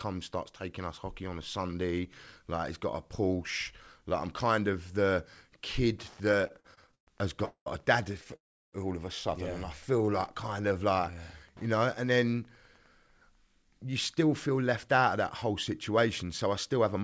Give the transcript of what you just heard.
comes, starts taking us hockey on a Sunday. Like he's got a Porsche. Like I'm kind of the kid that has got a dad all of a sudden, yeah. and I feel like kind of like yeah. you know. And then you still feel left out of that whole situation. So I still have